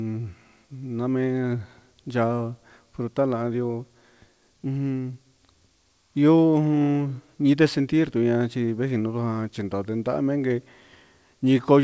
namen ya'á tanan ujun ihó ujun inre chentir ña'a chi vejion han chinon nguitan ndengue ikoyo'ó